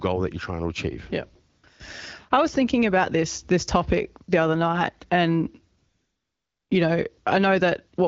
goal that you're trying to achieve. Yeah. I was thinking about this this topic the other night and you know, I know that what